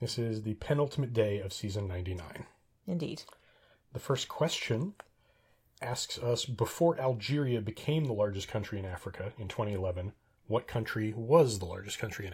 This is the penultimate day of season 99. Indeed. The first question asks us before Algeria became the largest country in Africa in 2011, what country was the largest country in